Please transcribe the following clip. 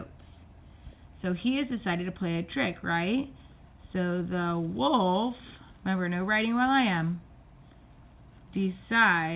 goats. So he has decided to play a trick, right? So the wolf, remember, no writing while I am, decides